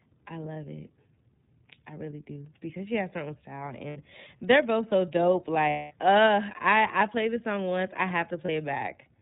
love it. I really do because she has her own style and they're both so dope. Like, uh, I I play the song once, I have to play it back.